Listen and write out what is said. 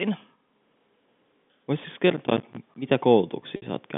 Voisitko siis kertoa, että mitä koulutuksia sä oot